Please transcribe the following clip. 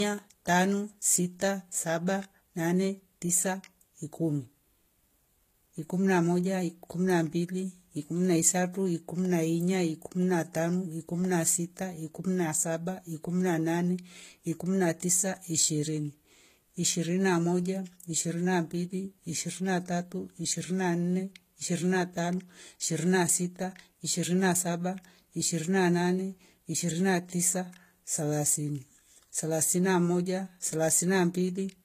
tanu. sita. saba. nane. tisa. ikumi. ikumi na imu. ikumi na ivili. ikumi na satu. ikumi na inya. ikumi na tanu. ikumi na sita. ikumi na saba. ikumi na nane. ikumi na tisa. ishirini. ishirin bna imu. ishirini na ivili. ishirini na isatu. ishirini na inya. ishirin na tanu. ishirin na sita. ishirini na saba. ishirini na nane. ishirini na tisa. thelathini. thelani na imu. thelathini na ivili.